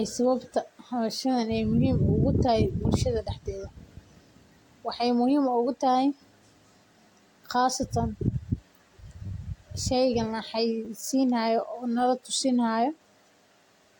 sababta howshani muhiim ugu tahay bulshada dexdeeda waxaay muhiim utahay sheygan lasiini haayo